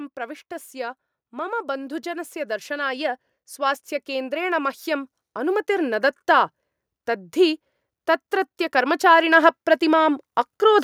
प्रविष्टस्य मम बन्धुजनस्य दर्शनाय स्वास्थ्यकेन्द्रेण मह्यम् अनुमतिर्न दत्ता। तद्धि तत्रत्यकर्मचारिणः प्रति माम् अक्रोधयत्।